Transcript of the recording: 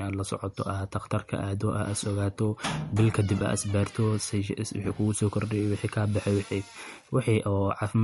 inad lasocota ad dakhtarka aada as ogaato bil kadib as isbarto waxay kugaso korday iyo wixi kabaxay wixi oo